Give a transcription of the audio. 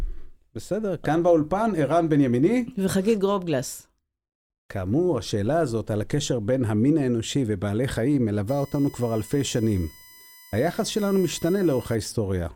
בסדר, כאן באולפן ערן בנימיני. וחגית גרובגלס. כאמור, השאלה הזאת על הקשר בין המין האנושי ובעלי חיים מלווה אותנו כבר אלפי שנים. היחס שלנו משתנה לאורך ההיסטוריה,